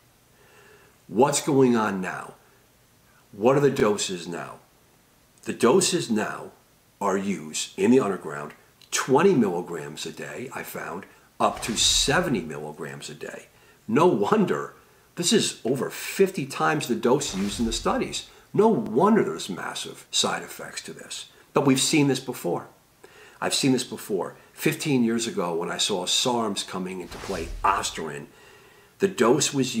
What's going on now? What are the doses now? The doses now are used in the underground 20 milligrams a day, I found, up to 70 milligrams a day. No wonder this is over 50 times the dose used in the studies. No wonder there's massive side effects to this. But we've seen this before. I've seen this before. 15 years ago, when I saw SARMs coming into play, Osterin, the dose was